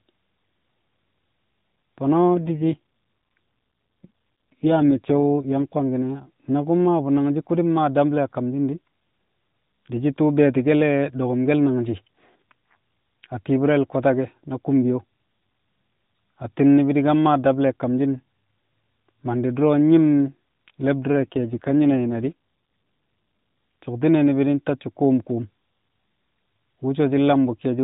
Fo̱no̱ di̱shi̱ yaa me̱cce̱ wu̱ yang kwangki̱n e̱. Na ku̱ mmaa bu̱ nangshi̱ ku̱ mmaa dable̱ a kamshi̱n di̱, di̱shi̱ tu̱u̱ be̱e̱ti̱ke̱l do̱ku̱mke̱l nangji̱ a ti̱i̱bi̱re̱l kwatake̱ na kumyo, atti̱n ni̱bi̱ di̱ ka mmaa dable̱ a kamshi̱n, mandi̱ du̱ro̱ nyi̱m le̱bdi̱r re̱ ke̱e̱shi̱ ka nyi̱ne̱ nyi̱ne̱ di̱. So̱kti̱ne̱ ni̱bi̱ di̱ ntacci̱ ku̱u̱m ku̱u̱m wu̱ so̱ shi̱ nlam bu̱ ke̱e̱shi̱,